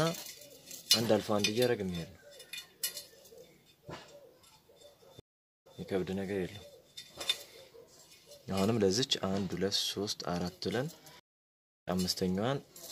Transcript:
አንድ አልፎ አንድ እያደረግ የሚሄድ ነው። ነገር የለም። አሁንም ለዚች አንድ ሁለት ሶስት አራት ብለን አምስተኛዋን